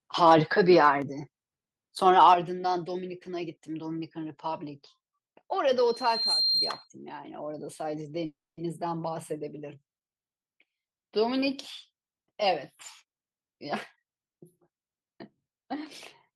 harika bir yerdi. Sonra ardından Dominikan'a gittim. Dominican Republic. Orada otel tatili yaptım yani. Orada sadece denizden bahsedebilirim. Dominik, evet.